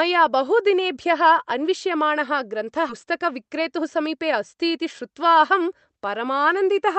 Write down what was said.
मया बहुदिनेभ्यः अन्विष्यमाणः ग्रन्थः पुस्तकविक्रेतुः समीपे अस्ति इति श्रुत्वाहं परमानन्दितः।